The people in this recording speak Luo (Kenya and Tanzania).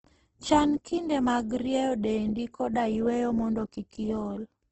Chan kinde mag rieyo dendi koda yueyo mondo kik iol.